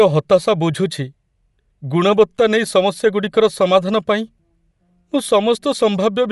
ହତାଶା ବୁଝୁଛି, ଗୁଣବତ୍ତା ନେଇ ସମସ୍ୟାଗୁଡ଼ିକର ସମାଧାନ ପାଇଁ ମୁଁ ସମସ୍ତ ସମ୍ଭାବ୍ୟ